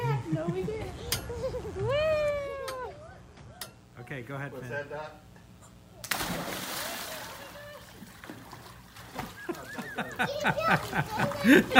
can't. No, we can't. okay, go ahead, What's Finn. that, Doc?